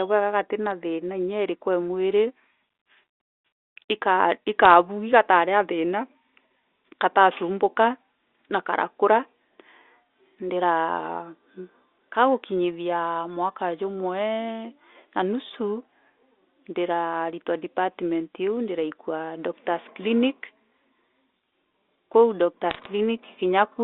bwega gatina kinya thina irikû e mwiri, I kabû karaari a thiina katasûmbûka na karakûra ndiraa kagûkinyitia mwaka jûmwe na nûsû, ndirarirwa department iû ndiraikûa doctors clinic koû doctors clinic inyakûo